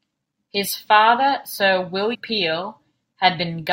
His father Sir William Peel had been